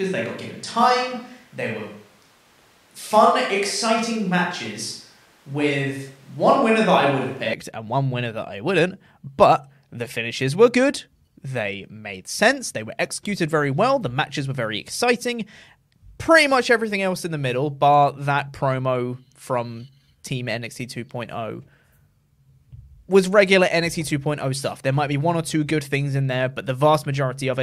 they got given time. They were fun, exciting matches with one winner that I would have picked and one winner that I wouldn't, but the finishes were good. They made sense. They were executed very well. The matches were very exciting pretty much everything else in the middle, bar that promo from Team NXT 2.0, was regular NXT 2.0 stuff. There might be one or two good things in there, but the vast majority of